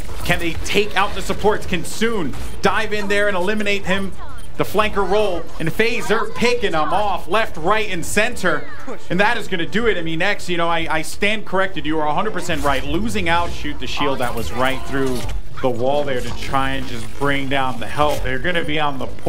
Can they take out the supports? Can Soon dive in there and eliminate him? The flanker roll, and FaZe, are picking them off left, right, and center. And that is going to do it. I mean, next, you know, I, I stand corrected. You are 100% right. Losing out, shoot the shield that was right through the wall there to try and just bring down the health. They're going to be on the